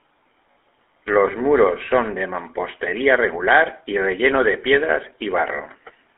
Los muros son de mampostería regular y relleno de piedras y barro.